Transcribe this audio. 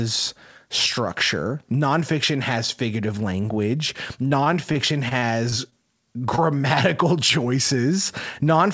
structure nonfiction has figurative language nonfiction has grammatical choices.